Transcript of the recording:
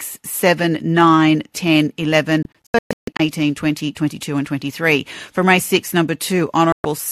7, 9, 10, 11, 13, 18, 20, 22, and 23. From race 6, number 2, Honourable